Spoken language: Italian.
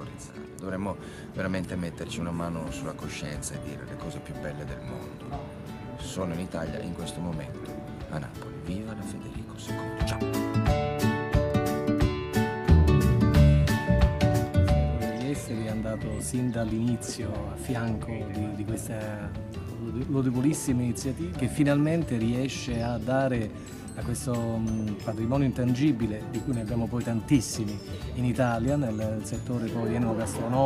valorizzarle. Dovremmo veramente metterci una mano sulla coscienza e dire le cose più belle del mondo. Sono in Italia in questo momento, a Napoli. Viva la Federico II. Ciao! esseri è andato sin dall'inizio a fianco di, di questa lodevolissima iniziativa che finalmente riesce a dare a questo mm, patrimonio intangibile di cui ne abbiamo poi tantissimi in Italia nel settore poi enogastronomico